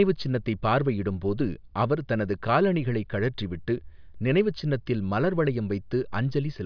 நினைவுச் சின்னத்தை பார்வையிடும் போது அவர் தனது காலணிகளை கழற்றிவிட்டு, நினைவுச் சின்னத்தில் மலர் வளையம் வைத்து அஞ்சலி